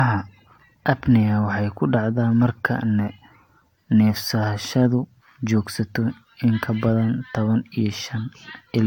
apnea waxay ku dhacdaa marka neefsashadu joogsato in ka badan tawan iyo shaan